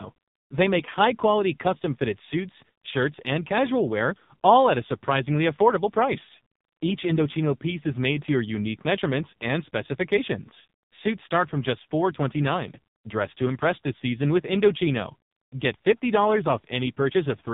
They make high quality custom fitted suits, shirts, and casual wear, all at a surprisingly affordable price. Each Indochino piece is made to your unique measurements and specifications. Suits start from just $4.29. Dress to impress this season with Indochino. Get $50 off any purchase of